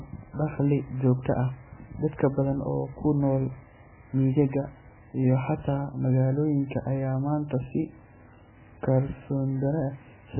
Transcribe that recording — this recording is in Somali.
dakhli joogto ah. Dad badan oo ku nool miyiga iyo xataa magaalooyinka ayaa maanta sii kordhinaya